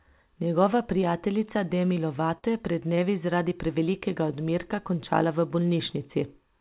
Njegova prijateljica Demi Lovato je pred dnevi zaradi prevelikega odmerka končala v bolnišnici.